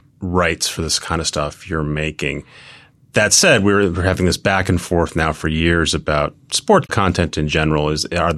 rights for this kind of stuff you're making. That said, we we're, having this back and forth now for years about sports, content in general. Is are the